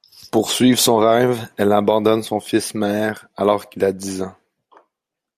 Pour suivre son rêve, elle abandonne son fils Meir alors qu'il a dix ans.